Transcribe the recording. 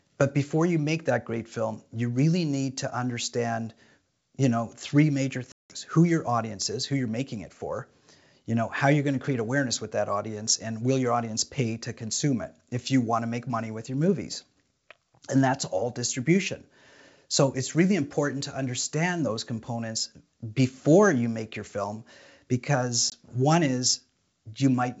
But before you make that great film, you really need to understand, you know, three major things who your audience is, who you're making it for, you know, how you're going to create awareness with that audience, and will your audience pay to consume it if you want to make money with your movies. And that's all distribution. So it's really important to understand those components before you make your film because one is you might